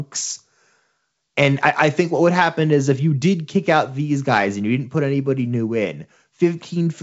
dunks and I, I, think what would happen is if you did kick out these guys and you didn't put anybody new in 15 from